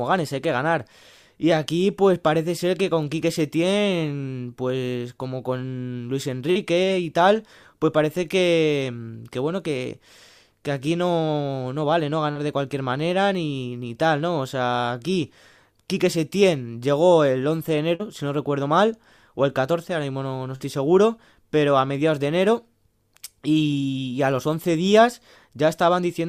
ganes, hay que ganar. Y aquí pues parece ser que con Quique Setién, pues como con Luis Enrique y tal, pues parece que, que bueno, que, que aquí no, no vale, ¿no? Ganar de cualquier manera ni, ni tal, ¿no? O sea, aquí Quique Setién llegó el 11 de enero, si no recuerdo mal, o el 14, ahora mismo no estoy seguro pero a mediados de enero. Y, a los 11 días ya estaban diciendo